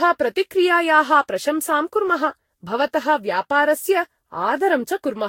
प्रतिक्रियायाः प्रशंसां कुर्मः, भवतः व्यापारस्य आदरं च कुर्मः।